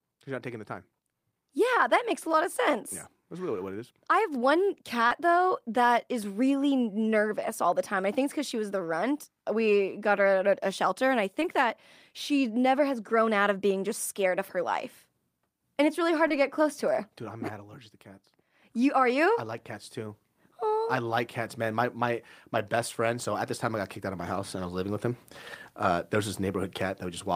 Because you're not taking the time. Yeah, that makes a lot of sense. Yeah. That's really what it is. I have one cat though that is really nervous all the time. I think it's because she was the runt. We got her at a shelter, and I think that she never has grown out of being just scared of her life. And it's really hard to get close to her. Dude, I'm mad allergic to cats. You are you? I like cats too. I like cats, man. My my my best friend. So at this time, I got kicked out of my house, and I was living with him. Uh, there was this neighborhood cat that would just